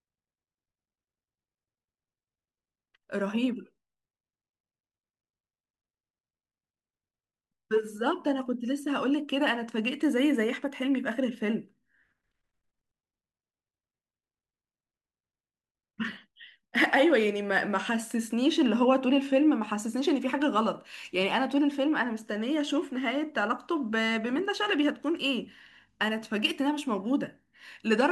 رهيب بالظبط انا كنت لسه هقولك كده انا اتفاجئت زي زي احمد حلمي في اخر الفيلم ايوه يعني ما ما حسسنيش اللي هو طول الفيلم ما حسسنيش ان في حاجه غلط يعني انا طول الفيلم انا مستنيه اشوف نهايه علاقته ب- بمنة شلبي هتكون ايه انا اتفاجئت انها مش موجوده لدرجه